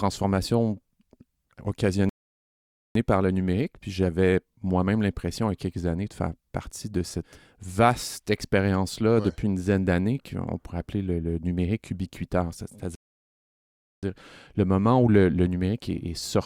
transformations occasionné par le numérique. Puis j'avais moi-même l'impression, il y a quelques années, de faire partie de cette vaste expérience-là depuis une dizaine d'années qu'on pourrait appeler le, numérique ubiquitaire, c'est-à-dire le moment où le, numérique est,